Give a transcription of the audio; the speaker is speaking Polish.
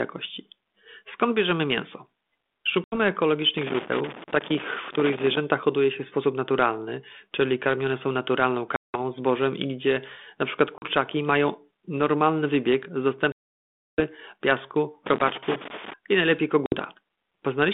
jakości. Skąd bierzemy mięso? Szukamy ekologicznych źródeł, takich, w których zwierzęta hoduje się w sposób naturalny, czyli karmione są naturalną karmą, zbożem i gdzie na przykład kurczaki mają normalny wybieg z dostępem piasku, robaczków i najlepiej koguta. Poznaliśmy